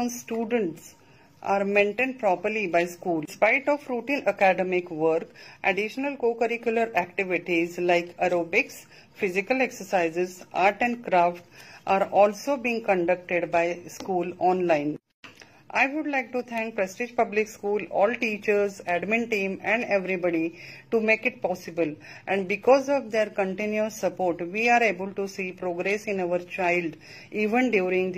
on students are maintained properly by school. In spite of routine academic work, additional co-curricular activities like aerobics, physical exercises, art and craft are also being conducted by school online. I would like to thank Prestige Public School, all teachers, admin team and everybody to make it possible. And because of their continuous support, we are able to see progress in our child even during